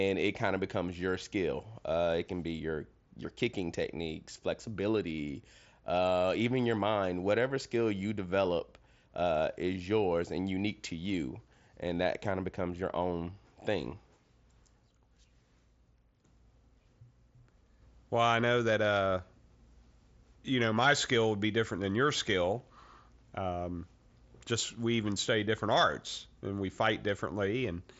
and it kind of becomes your skill. Uh, it can be your your kicking techniques, flexibility, uh, even your mind. Whatever skill you develop uh, is yours and unique to you, and that kind of becomes your own thing. Well, I know that uh, you know, my skill would be different than your skill. Um, just we even study different arts and we fight differently, and